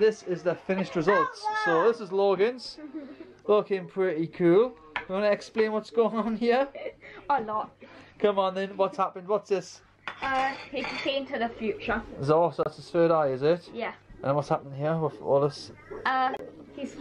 this is the finished results. So this is Logan's, looking pretty cool. You want to explain what's going on here? A lot. Come on then, what's happened? What's this? Uh, he can see into the future. So, so that's his third eye, is it? Yeah. And what's happened here with all this? Uh, he's